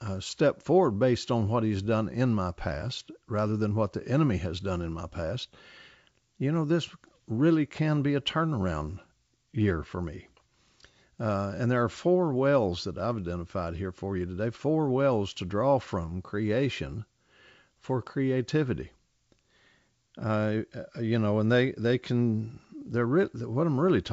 uh, step forward based on what he's done in my past rather than what the enemy has done in my past, you know, this really can be a turnaround year for me. Uh, and there are four wells that I've identified here for you today, four wells to draw from creation for creativity. Uh, uh you know, and they, they can, they're re- what I'm really